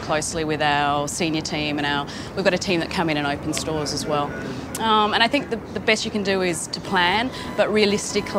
closely with our senior team and our, we've got a team that come in and open stores as well. Um, and I think the, the best you can do is to plan, but realistically,